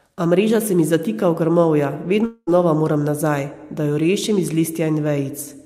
A mreža se mi zatika v grmovja, vedno znova moram nazaj, da jo rešim iz listja in vejic.